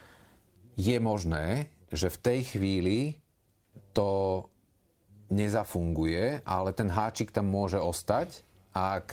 Je možné, že v tej chvíli to nezafunguje, ale ten háčik tam môže ostať ak